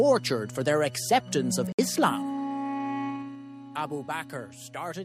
tortured for their acceptance of Islam. Abu Bakr started